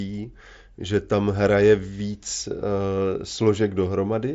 že tam hraje víc uh, složek dohromady,